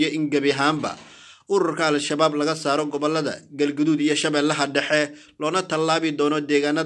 in gebi ahaanba ururka al-shabaab laga saaro gobolada galguduud iyo shabeellaha dhexe loona tallaabi doono deegaanada